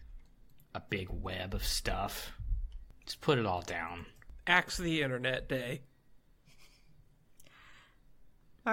a big web of stuff. Just put it all down. Axe the Internet Day. All